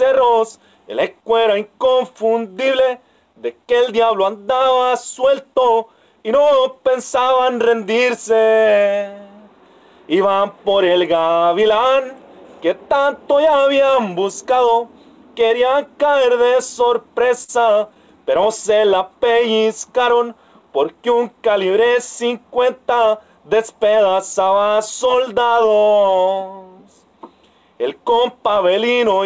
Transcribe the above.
cerros, el eco era inconfundible de que el diablo andaba suelto y no pensaban rendirse. Iban por el gavilán que tanto ya habían buscado. Querían caer de sorpresa, pero se la pellizcaron porque un calibre 50 despedazaba soldados. El compa y